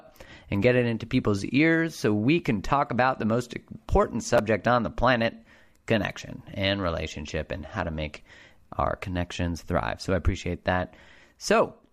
and get it into people's ears so we can talk about the most important subject on the planet connection and relationship and how to make our connections thrive. So I appreciate that. So,